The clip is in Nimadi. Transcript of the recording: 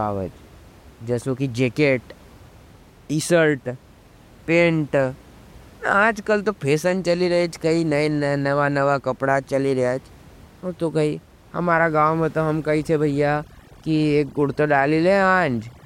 आवेज। जैसो की jacket, t-shirt, pant. आजकल तो फेशन चली रहेज। कई नवा नवा कपड़ा चली रहेज। हम तो कही हमारा गाउ में तो हम कही छे भईया की एक कुर्टो डाली लेवांज।